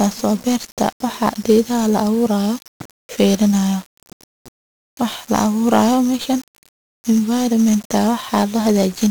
oo geedaha la abuurayo fiirinaayo, wax la abuurayo meeshan environment ayaa lahagaajin